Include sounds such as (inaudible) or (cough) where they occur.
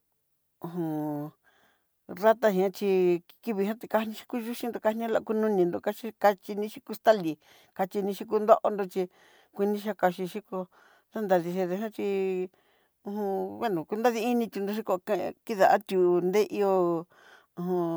hon (hesitation) ratá nguia chí kivii ján tikan kuyuxhí nriú canelá kunonindó kaxhí kaxhi ni xhí kuxtalí, kaxhi ni xí kunondó chí kuiinishía kaní xhikó jandá ninbgiá chí ngu'u bueno kunradi initió xhí kóo ká kidatió nre ihó (hesitation)